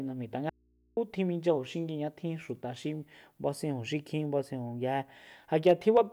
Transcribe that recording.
najmi tanga tjiminchyajo xinguiñatjin xuta xi basenju xikjin basenju nguije ja k'ia